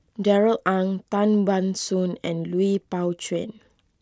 Darrell Ang Tan Ban Soon and Lui Pao Chuen